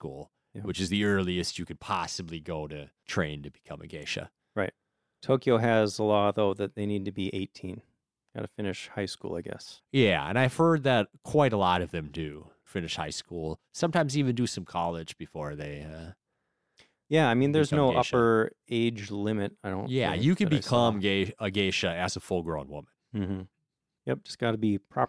school, which is the earliest you could possibly go to train to become a geisha. Right. Tokyo has a law, though, that they need to be 18. Got to finish high school, I guess. Yeah. And I've heard that quite a lot of them do finish high school, sometimes even do some college before they. Uh, yeah, I mean, there's no geisha. upper age limit. I don't. Yeah, you can become ge- a geisha as a full grown woman. Mm-hmm. Yep, just got to be properly